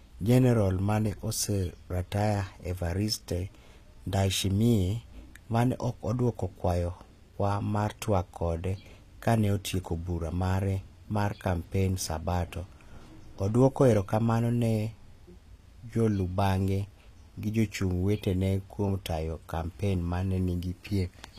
jenerol mane osaretire Evariste Ndayshimiye, mane ok odwoko kwayo wa mar twak kode kane otieko bura mare mar kampen sabato, oduoko erokamano ne jolubang'e gi jochung' wetene kuom tayo kampen mane nigi piem